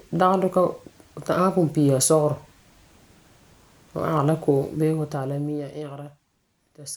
Dagi duka, fu ta'am pugum yen piisa sɔgerɔ, fu ãkeri la Ko'om bii fu tari la mi'a ɛgera ita